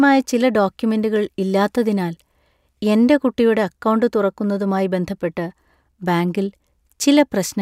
ചില ഡോക്യുമെന്റുകൾ ഇല്ലാത്തതിനാൽ എന്‍റെ കുട്ടിയുടെ അക്കൗണ്ട് തുറക്കുന്നതുമായി ബന്ധപ്പെട്ട് ബാങ്കിൽ ചില പ്രശ്നങ്ങൾ